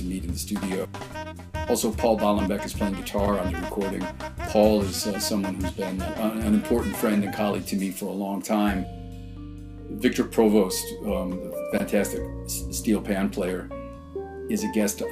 meet in the studio. Also, Paul Bollenback is playing guitar on the recording, Paul is uh, someone who's been an important friend and colleague to me for a long time. Victor Provost, um, fantastic steel pan player, is a guest